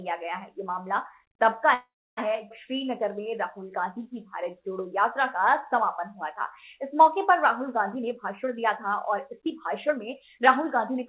लिया गया है ये मामला तब का है श्रीनगर में राहुल गांधी की भारत जोड़ो यात्रा का समापन हुआ था इस मौके पर राहुल गांधी ने भाषण दिया था और इसी भाषण में राहुल गांधी ने